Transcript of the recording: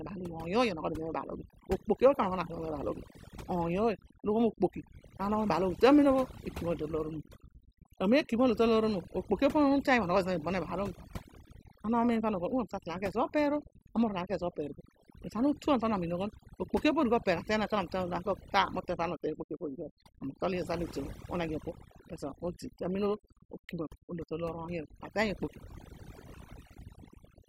mebaal ologhi oiy ōoy to kol okpoki na nogho mebaal ologhi tamem obho ekima odi ta loor onuma. Amem olo ekaina olo taloor onuma, okpoki opo bho ana uteiy ō oruedio anogbo zōna bonobaalologhi. ana umiin pana oghol ō! Aami ta tol aani kezobho opeer ō, ana utuan pana omun oghol okpoki opo bho opeer ateiy ōbho ekana ta ami uwadio modigh okpoki opō. Ami utol ezobho ami odi ōbhō tamem olo ekima olo talōor oiy ooy.